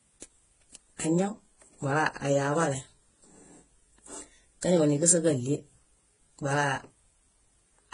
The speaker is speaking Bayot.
. Añaw bala ayaḃale káñaḃaniġasaġaɭie balaa